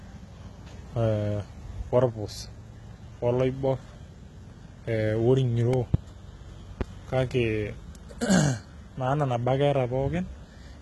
ee orpus, oloibor, orng'iroo kake maana nabo ake eeta pookin